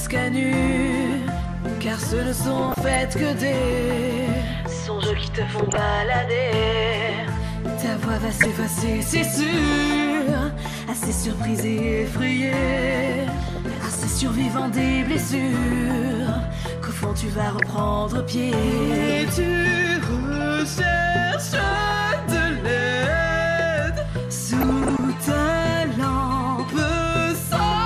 à nu, car ce ne sont en fait que des songes qui te font balader. Ta voix va s'effacer, c'est sûr, assez surprise et effrayé, assez survivant des blessures, qu'au fond tu vas reprendre pied. Et tu recherches.